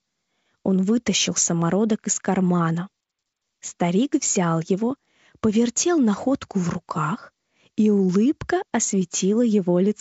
он вытащил самородок из кармана. Старик взял его, повертел находку в руках, и улыбка осветила его